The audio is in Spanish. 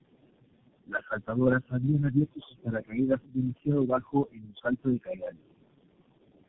Las saltadoras habían abierto sus paracaídas demasiado bajo en un salto de caída libre.